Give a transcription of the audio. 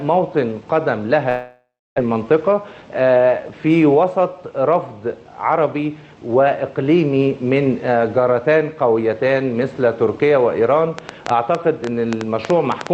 موطن قدم لها المنطقة آه، في وسط رفض عربي واقليمي من آه، جارتان قويتان مثل تركيا وايران اعتقد ان المشروع محكوم